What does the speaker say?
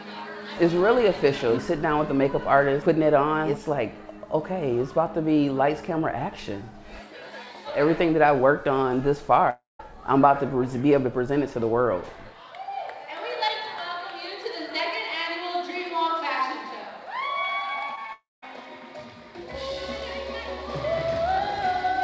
It's really official. You sit down with the makeup artist, putting it on. It's like, okay, it's about to be lights, camera, action. Everything that I worked on this far, I'm about to be able to present it to the world.